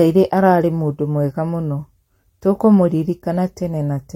ararĩ mũndũ mwega mũno, tũkũmũririkana tene na